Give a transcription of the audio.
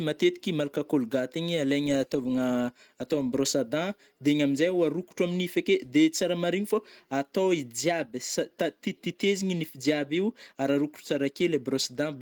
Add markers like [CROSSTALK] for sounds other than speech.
[HESITATION] matetiky malaka colgaty igny alaigny ataôvigna -atao am brosse à dent de igny amnjay o arokotro am nify ake, de tsara marihigny fô atô I jiaby ai sady ti- tititezigny nify jiaby io ary arokotro tsra ake le brosse à dent